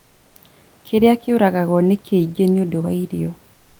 kĩrĩa kĩuragagwo nĩ kĩngĩ nĩũndũ wa irio